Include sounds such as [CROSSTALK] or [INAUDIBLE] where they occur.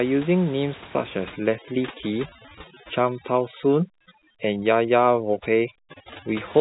using Names such as Leslie Kee Cham Tao Soon and Yahya [UNINTELLIGIBLE] We Hope